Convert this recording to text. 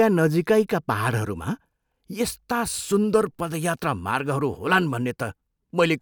नजिकैका पाहाडहरूमा यस्ता सुन्दर पदयात्रा मार्गहरू होलान् भन्ने त मैले